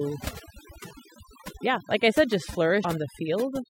yeah, like I said, just flourish on the field.